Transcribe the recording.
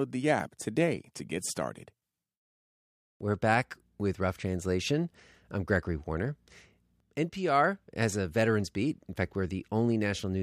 the app today to get started. We're back with Rough Translation. I'm Gregory Warner. NPR has a veterans beat. In fact, we're the only national news